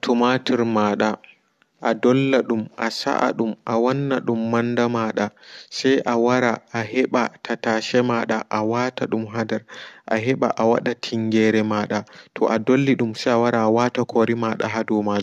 tumatur mada a dolla dum asaa dum awannadum manda maɗa se a wara a heɓa tattashhe mada awata dum haa nder a heɓa a waɗa tingere maɗa to'a dollidum se awara awata kori mada hadou majum